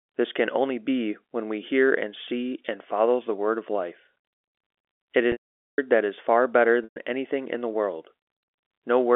This can only be when we hear and see and follow the Word of life. It is word that is far better than anything in the world. No